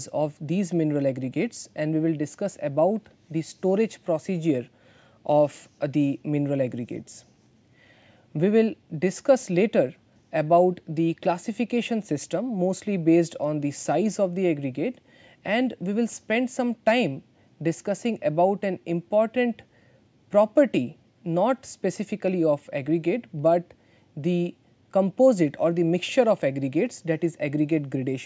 of these mineral aggregates and we will discuss about the storage procedure of uh, the mineral aggregates. We will discuss later about the classification system mostly based on the size of the aggregate and we will spend some time discussing about an important property not specifically of aggregate, but the composite or the mixture of aggregates that is aggregate gradation.